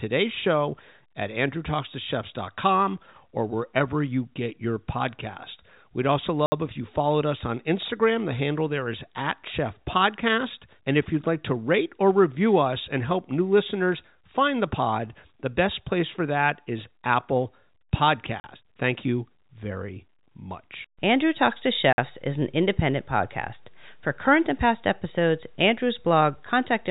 today's show at andrewtalkstochefs.com or wherever you get your podcast. We'd also love if you followed us on Instagram. The handle there is at Chef Podcast. And if you'd like to rate or review us and help new listeners find the pod, the best place for that is Apple podcast. Thank you very much. Andrew Talks to Chefs is an independent podcast. For current and past episodes, Andrew's blog, contact